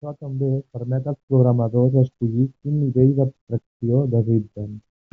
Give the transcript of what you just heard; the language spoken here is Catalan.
també permet als programadors escollir quin nivell d'abstracció desitgen.